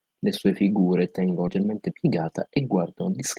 Le sue figure tengono leggermente piegata e guardano